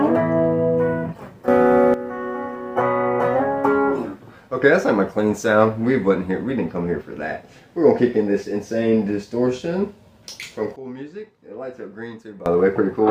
Okay, that's not my clean sound. We wasn't here. We didn't come here for that. We're gonna kick in this insane distortion from cool music. It lights up green too, by the way. Pretty cool.